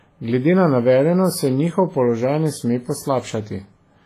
Glede na navedeno se njihov položaj ne sme poslabšati.